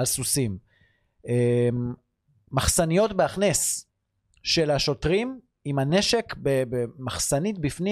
סוסים, אה, מחסניות בהכנס של השוטרים עם הנשק במחסנית בפנים,